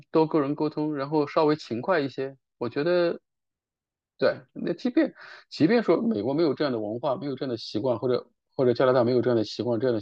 多跟人沟通，然后稍微勤快一些。我觉得对，那即便即便说美国没有这样的文化，没有这样的习惯，或者或者加拿大没有这样的习惯，这样的